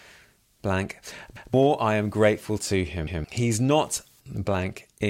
blank, the more I am grateful to him. He's not blank